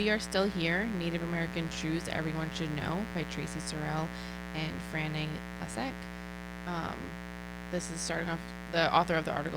we are still here. Native American Truths Everyone Should Know by Traci Sorell and Frané Lessac. Um, this is starting off. The author of the article